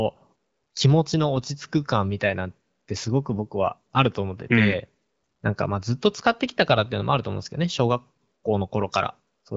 う、気持ちの落ち着く感みたいなってすごく僕はあると思ってて、うん、なんかまあずっと使ってきたからっていうのもあると思うんですけどね、小学校の頃から、そ